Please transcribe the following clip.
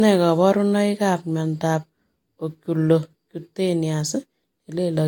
nee kabarunoikap miondoop Oculocuteneous nelelagituu